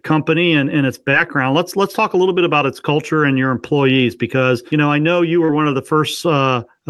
company and, and its background. Let's let's talk a little bit about its culture and your employees because you know I know you were one of the first uh,